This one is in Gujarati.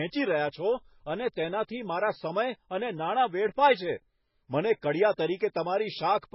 ખેંચી રહ્યાં છો અને તેનાથી મારા સમય અને નાણાં વેડફાય છે, મને કડિયા તરીકે તમારી શાખ